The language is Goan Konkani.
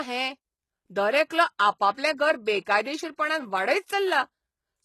हें? दरेकलो आपापलें घर बेकायदेशीरपणान वाडयत चल्ला.